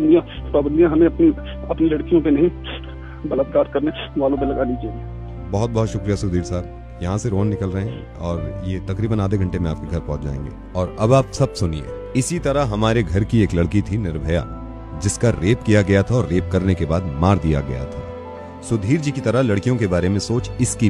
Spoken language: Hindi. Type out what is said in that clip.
पाबंदियाँ पाबंदियाँ हमें अपनी अपनी लड़कियों पे नहीं बलात्कार करने वालों पे लगानी चाहिए बहुत बहुत शुक्रिया सुधीर साहब यहाँ से रोहन निकल रहे हैं और ये तकरीबन आधे घंटे में आपके घर पहुँच जाएंगे और अब आप सब सुनिए इसी तरह हमारे घर की एक लड़की थी निर्भया जिसका रेप किया गया था और रेप करने के बाद मार दिया गया था सुधीर जी की तरह लड़कियों के बारे में सोच इसकी